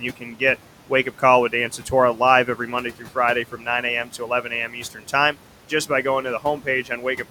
you can get Wake Up Call with Dan Tortora live every Monday through Friday from 9 a.m. to 11 a.m. Eastern Time just by going to the homepage on